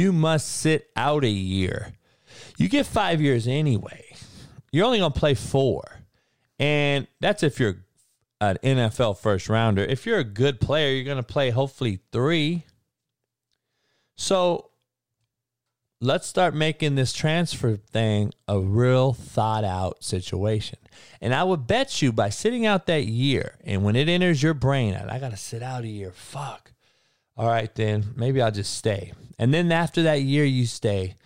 must sit out a year. You get five years anyway. You're only going to play four. And that's if you're an NFL first rounder. If you're a good player, you're going to play hopefully three. So let's start making this transfer thing a real thought out situation. And I would bet you by sitting out that year and when it enters your brain, I got to sit out a year. Fuck. All right, then maybe I'll just stay. And then after that year, you stay